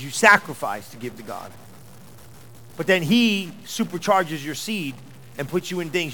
you sacrifice to give to God. But then He supercharges your seed and puts you in things